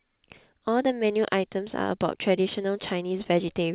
all the menu items are about traditional Chinese vegetarian